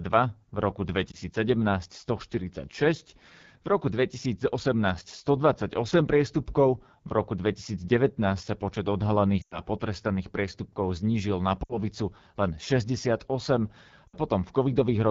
v roku 2017 146, v roku 2018 128 priestupkov, v roku 2019 sa počet odhalených potrestaných priestupkov znížil na polovicu, len 68, a potom v covidových